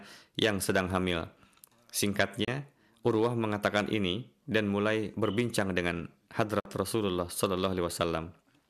yang sedang hamil. Singkatnya, Urwah mengatakan ini dan mulai berbincang dengan Hadrat Rasulullah Sallallahu Alaihi Wasallam.